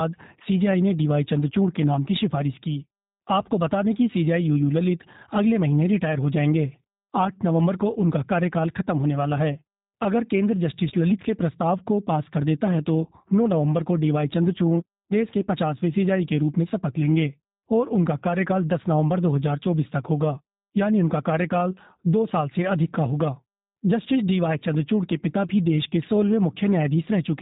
बाद सीजीआई ने डीवाई चंद्रचूड़ के नाम की सिफारिश की आपको बता दें कि सीजीआई यूयू ललित अगले महीने रिटायर हो जाएंगे 8 नवंबर को उनका कार्यकाल खत्म होने वाला है अगर केंद्र जस्टिस ललित के प्रस्ताव को पास कर देता है तो 9 नवंबर को डीवाई चंद्रचूड़ देश के पचासवें सीजाई के रूप में शपथ लेंगे और उनका कार्यकाल 10 नवंबर 2024 तक होगा यानी उनका कार्यकाल दो साल से अधिक का होगा जस्टिस डीवाई चंद्रचूड़ के पिता भी देश के सोलहवें मुख्य न्यायाधीश रह चुके